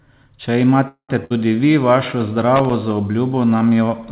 Če imate tudi vi vašo zdravo zaobljubo nam jo